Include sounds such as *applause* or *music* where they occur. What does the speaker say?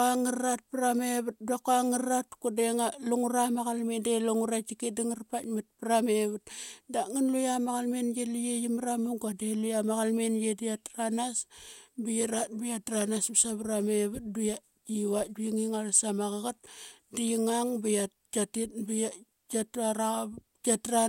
qua ngararat pra mevat da kua ngararat kua *unintelligible* lungura ma qalmin de lungure tike ngara paikmat pra mevat da ngana luqia ma qalmingi luqe qi mra ma munga de luqia ma qalmingi da qia tranas ba qirat ba qia tranas saivra mevat ba yiyi vaitk ba qi ngingarl sama qaqat. Da qi ngang